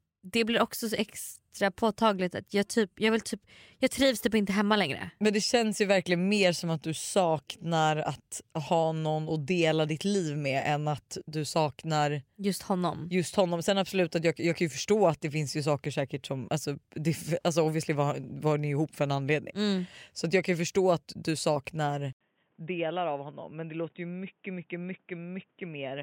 det blir också så extra påtagligt att jag, typ, jag, vill typ, jag trivs typ inte hemma längre. Men det känns ju verkligen mer som att du saknar att ha någon att dela ditt liv med än att du saknar just honom. Just honom. Sen absolut att jag, jag kan ju förstå att det finns ju saker säkert som, alltså, det, alltså obviously var, var ni ihop för en anledning. Mm. Så att jag kan ju förstå att du saknar delar av honom men det låter ju mycket mycket mycket mycket mer